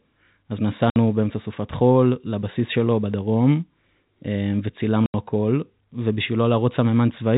אז נסענו באמצע סופת חול לבסיס שלו בדרום, אה, וצילמנו הכל, ובשבילו לא להראות סממן צבאי,